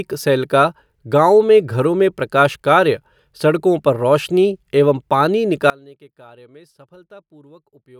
cell का, गाँवों में घरों में प्रकाश कार्य, सड़कों पर रोशनी एवं पानी निकालने उपयोग